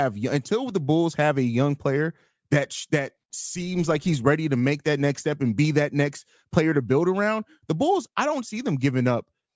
until the Bulls have a young player that that seems like he's ready to make that next step and be that next player to build around. The Bulls, I don't see them giving up